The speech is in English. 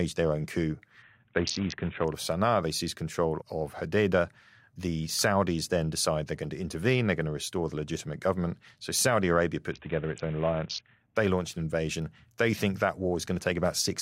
staged their own coup. They seized control of Sana'a, they seized control of Hodeida. The Saudis then decide they're going to intervene, they're going to restore the legitimate government. So Saudi Arabia puts together its own alliance. They launch an invasion. They think that war is going to take about six